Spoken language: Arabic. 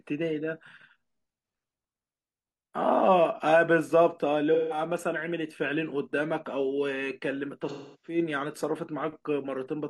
ابتدائي ده اه, آه بالظبط اه اللي هو مثلا عملت فعلين قدامك او كلم تصرفين يعني اتصرفت معاك مرتين